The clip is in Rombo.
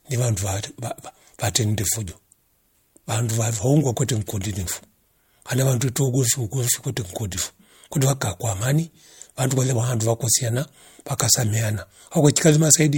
ni vandu wale va- va- vatendi fujo vandu vavuu houngwa kwete mkundinifo wale wandu twe ugofi ugomfi kwete mkundifo kundi vakaa kwa amani vandu wale wandu kuvakosiana wakasameana awechikalima